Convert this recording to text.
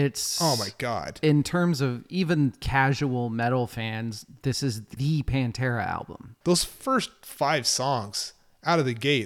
It's Oh my god. In terms of even casual metal fans, this is the Pantera album. Those first 5 songs out of the gate.